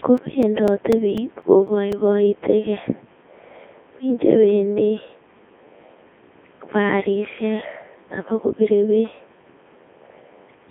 kobendote biik koboiboiteke, mii chebendi barishek kibokobire beek